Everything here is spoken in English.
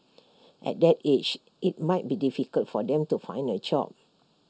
at that age IT might be difficult for them to find A job